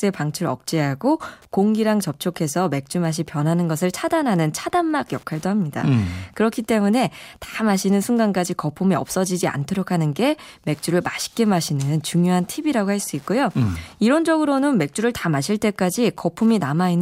방출 억제하고 공기랑 접촉해서 맥주 맛이 변하는 것을 차단하는 차단막 역할도 합니다. 음. 그렇기 때문에 다 마시는 순간까지 거품이 없어지지 않도록 하는 게 맥주를 맛있게 마시는 중요한 팁이라고 할 수 있고요. 음. 이론적으로는 맥주를 다 마실 때까지 거품이 남아 있는